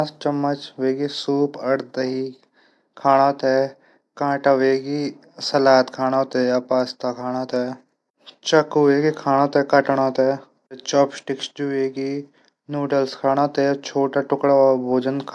चमच वेगे सूप और दही खाणू थै। कांटा वेगे सलाद खाणू थै। पास्ता खाणू थै। चकू वेगे कटूण चॉप-स्टिक वेगे नूडल्स खाणू थै। छोटा टुकड़ा